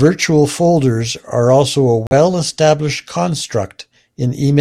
Virtual folders are also a well-established construct in email